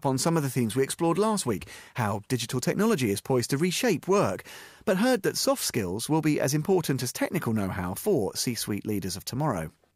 on some of the themes we explored last week how digital technology is poised to reshape work, but heard that soft skills will be as important as technical know how for C suite leaders of tomorrow.